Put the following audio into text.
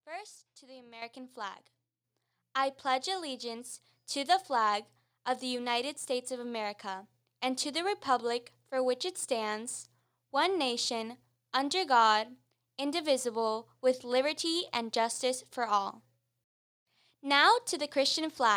First, to the American flag. I pledge allegiance to the flag of the United States of America and to the republic for which it stands, one nation, under God, indivisible, with liberty and justice for all. Now to the Christian flag.